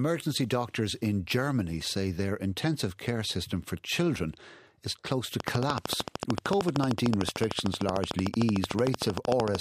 emergency doctors in Germany say their intensive care system for children is close to collapse. With COVID 19 restrictions largely eased, rates of RSV,